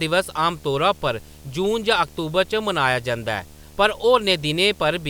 दिवस आमतौरा पर जून जां अक्तूबर च मनाया जंदा ऐ, पर होरनें दिनें पर